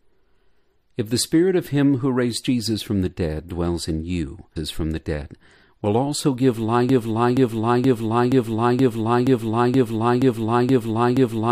If the Spirit of him who raised Jesus from the dead dwells in you, Jesus from the dead will also give life